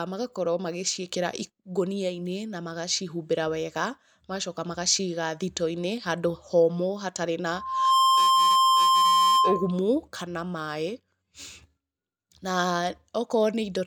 Magakorwo magĩciĩkĩra ngũnia-inĩ, na magacihumbĩra wega. Magacoka magaciga thitoo-inĩ handũ homũ hatarĩ na ũgumu kana maĩ. Na okorwo nĩ indo